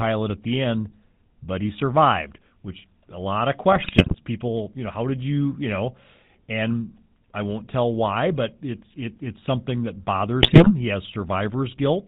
pilot at the end, but he survived, which a lot of questions. People, you know, how did you, you know, and I won't tell why, but it's it, it's something that bothers him. He has survivor's guilt.